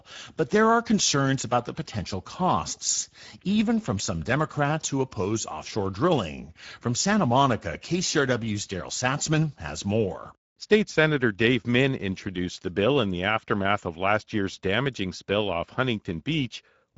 but there are concerns about the potential costs, even from some Democrats who oppose offshore drilling. From Santa Monica, KCRW's Daryl Satzman has more. State Senator Dave Min introduced the bill in the aftermath of last year's damaging spill off Huntington Beach